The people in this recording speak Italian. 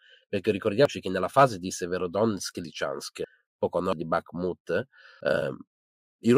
perché ricordiamoci che nella fase di severodonetsk lisichansk poco a nord di Bakhmut, eh, i